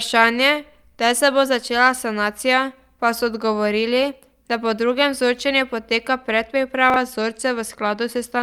vprašanje, kdaj se bo začela sanacija, pa so odgovorili, da po drugem vzorčenju poteka predpriprava vzorcev v skladu s